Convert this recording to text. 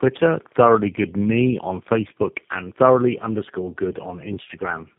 Twitter, Thoroughly Good Me on Facebook, and Thoroughly underscore good on Instagram.